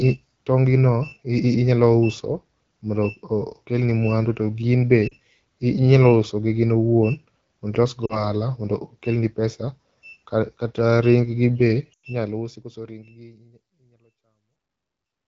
tong gi no inyalo uso mondo okelni mwandu to ginbe inyalo usogi gin owuon mondo ilosgo ohala mondo okelni pesa, kata ring gi be inyalo usi koso ring gi inyalo chamo